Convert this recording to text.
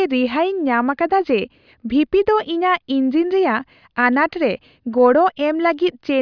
ᱨᱤᱦᱟᱹᱭ ᱤᱧ ᱧᱟᱢ ᱟᱠᱟᱫᱟ ᱡᱮ, ᱵᱷᱤ ᱯᱤ ᱫᱚ ᱤᱧᱟᱹᱜ ᱤᱧᱡᱤᱱ ᱨᱮᱭᱟᱜ ᱟᱱᱟᱴ ᱨᱮ ᱜᱚᱲᱚ ᱮᱢ ᱞᱟᱹᱜᱤᱫ